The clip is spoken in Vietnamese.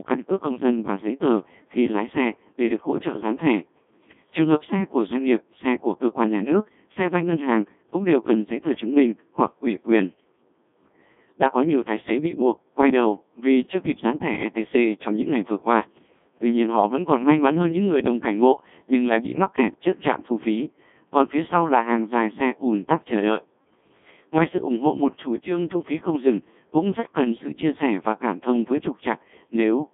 căn cước công dân và giấy tờ khi lái xe để được hỗ trợ gián thẻ. Trường hợp xe của doanh nghiệp, xe của cơ quan nhà nước, xe vay ngân hàng cũng đều cần giấy tờ chứng minh hoặc ủy quyền. Đã có nhiều tài xế bị buộc quay đầu vì chưa kịp dán thẻ ETC trong những ngày vừa qua. Tuy nhiên họ vẫn còn may mắn hơn những người đồng cảnh ngộ nhưng lại bị mắc kẹt trước trạm thu phí. Còn phía sau là hàng dài xe ùn tắc chờ đợi. Ngoài sự ủng hộ một chủ trương thu phí không dừng, cũng rất cần sự chia sẻ và cảm thông với trục trặc nếu